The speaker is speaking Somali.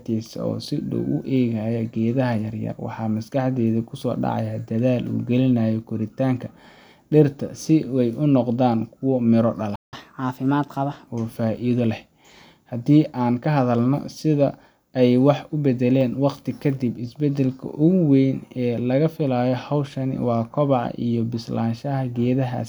beertiisa oo si dhow u eegaya geedaha yaryar, waxa maskaxda ku soo dhacaya dadaalka uu gelinayo korinta dhirtaas si ay u noqdaan kuwo miro dhala, caafimaad qaba, oo faa’iido u leh. Haddii aan ka hadalno sida ay wax u beddelaan waqti kadib, isbedelka ugu weyn ee laga filayo hawshan waa kobaca iyo bislaanshaha geedahaas